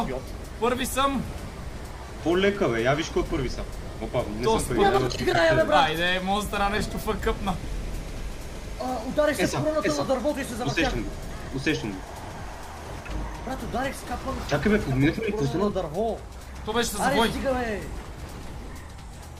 Първи съм! По-лека бе, я виж кой първи съм. Опа, не съм първи. Няма да играя, бе, брат! Айде, монстъра нещо фъкъпна. Ударих се короната е, е, на дървото и се завъртях. Усещам го, усещам го. Брат, ударих с капън. Чакай бе, подминахме ли? Какво на дърво? То беше за забой. Аре, стига бе!